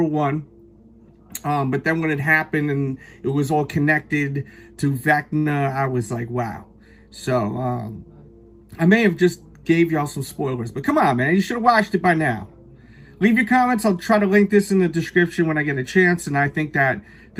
one. Um, but then when it happened and it was all connected to Vecna, I was like, wow. So um, I may have just gave y'all some spoilers, but come on, man. You should have watched it by now. Leave your comments. I'll try to link this in the description when I get a chance. And I think that